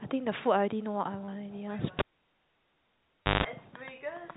I think the food I already know what I want already I want